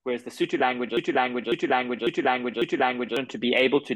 whereas the Sotho languages children to be able to